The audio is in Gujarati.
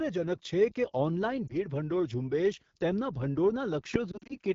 આશ્ચર્યજનક છે કે ઓનલાઈન ભીડ ભંડોળ ઝુંબેશ તેમના ભંડોળના લક્ષ્યો સુધી